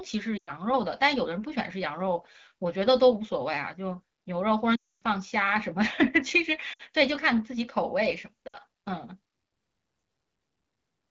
其实是羊肉的，但有的人不喜欢吃羊肉，我觉得都无所谓啊，就牛肉或者放虾什么，其实对，就看自己口味什么的。嗯。